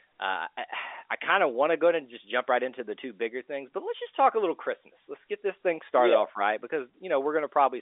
Uh, I, I kind of want to go ahead and just jump right into the two bigger things, but let's just talk a little Christmas. Let's get this thing started yeah. off right because you know we're going to probably